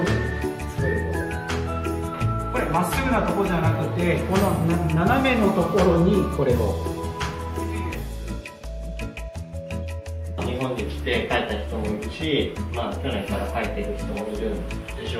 に作ることこれまっすぐなとこじゃなくてこの斜めのところにこれをし、まあ、去年から書いてる人もいるんでし